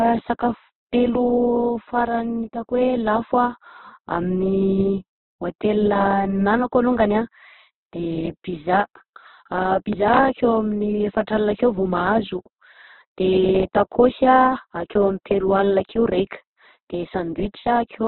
Sakafo telo farany itako oe lafo amin'ny hotel nihinanako alongany a, de pizza, pizza akeo amin'ny efatra alina akeo vô mahazo, de tacos a akeo telo alina akeo ny raika, de sandwitch a akeo